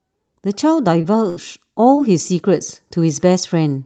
the child divulged all his secrets to his best friend